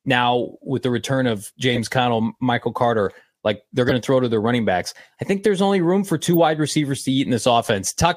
now with the return of James Conner, Michael Carter. Like they're going to throw to their running backs. I think there's only room for two wide receivers to eat in this offense. Tucker